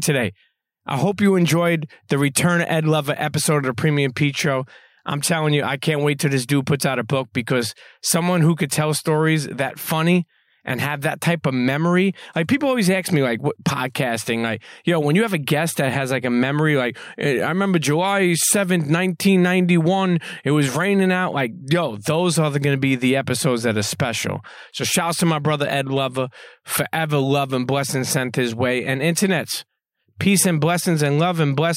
today. I hope you enjoyed the Return Ed Lover episode of the Premium Pete Show. I'm telling you, I can't wait till this dude puts out a book because someone who could tell stories that funny and have that type of memory. Like people always ask me, like what podcasting, like yo, when you have a guest that has like a memory, like eh, I remember July seventh, nineteen ninety one, it was raining out. Like yo, those are going to be the episodes that are special. So shouts to my brother Ed Lover, forever love and blessing sent his way, and internets. Peace and blessings and love and